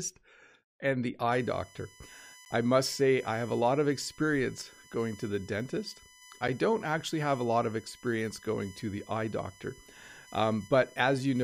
and the eye doctor. I must say, I have a lot of experience going to the dentist. I don't actually have a lot of experience going to the eye doctor. Um, but as you